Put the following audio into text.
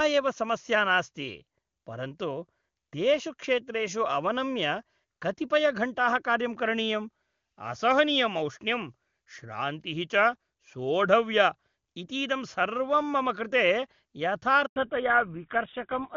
एव समस्या नास्ति, परन्तु तेषु क्षेत्रेषु अवनम्य कतिपयघण्टाः कार्यं करणीयम्, असहनीयम् औष्ण्यं, श्रान्तिः च सोढव्या, इतीदं सर्वं मम कृते यथार्थतया विकर्षकम्